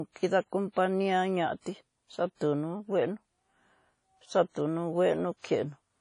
kidá compania ñatí xatunó bueno xatuno bueno kená'a.